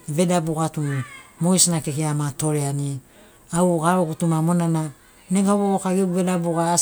vedabuga tu mogesina kekei ama toreani au garo gutuma monana nega vovoka gegu vedabuga